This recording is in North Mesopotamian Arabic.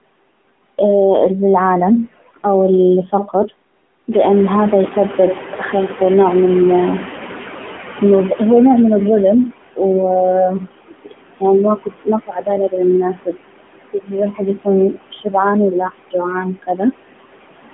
ال بالعالم او الفقر لان هذا يسبب خلي نقول نوع من هو نوع من الظلم وماكو ماكو عدالة بين الناس انو ويحد يكون شبعان والخ جوعان وهكذ